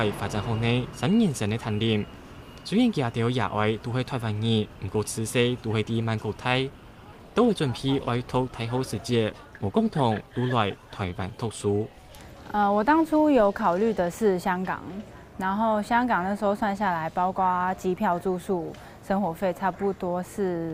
速发展后呢，三年成的探店，虽然家到野外都会推方言，不过姿势都会滴曼谷调，都会准备外头睇好世节，无共同，都来台湾读书。呃，我当初有考虑的是香港，然后香港那时候算下来，包括机票、住宿、生活费，差不多是